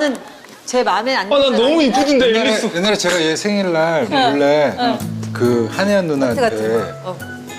제 마음에 안 아, 드는 아, 나 너무 이쁘던데, 앨리스. 옛날에, 옛날에 제가 얘 생일날 몰래 응. 그 한혜연 누나한테 어.